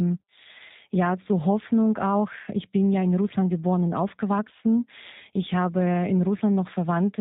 ja, zu Hoffnung auch. Ich bin ja in Russland geboren und aufgewachsen. Ich habe in Russland noch Verwandte